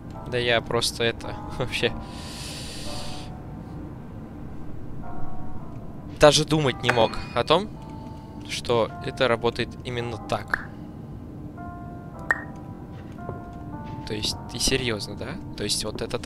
Да я просто это вообще... Даже думать не мог о том, что это работает именно так. То есть, ты серьезно, да? То есть, вот это